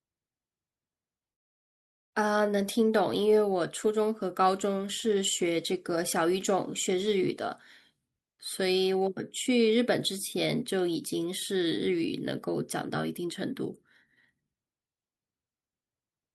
啊，能听懂，因为我初中和高中是学这个小语种，学日语的，所以我去日本之前就已经是日语能够讲到一定程度，